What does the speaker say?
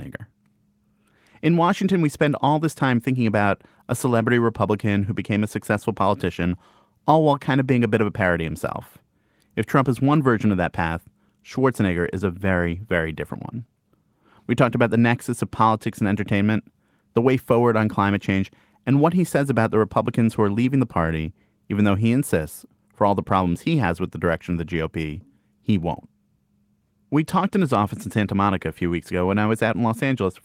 In Washington, we spend all this time thinking about a celebrity Republican who became a successful politician, all while kind of being a bit of a parody himself. If Trump is one version of that path, Schwarzenegger is a very, very different one. We talked about the nexus of politics and entertainment, the way forward on climate change, and what he says about the Republicans who are leaving the party, even though he insists, for all the problems he has with the direction of the GOP, he won't. We talked in his office in Santa Monica a few weeks ago when I was out in Los Angeles for